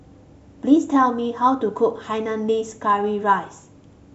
please tell me how to cook Hainanese Curry Rice